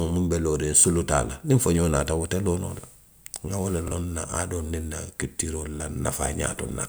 muŋ be looriŋ, sulu te a la. Niŋ foňoo naata. wo te loo noo la. Nŋa wo le loŋ nna aadoo niŋ nna kilitiiroo la nafaa ňaa to nna